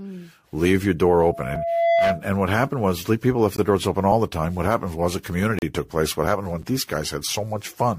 Mm. Leave your door open. And, and, and what happened was people left the doors open all the time. What happened was a community took place. What happened when these guys had so much fun